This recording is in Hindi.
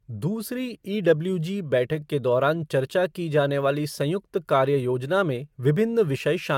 दूसरी ईडब्ल्यूजी बैठक के दौरान चर्चा की जाने वाली संयुक्त कार्य योजना में विभिन्न विषय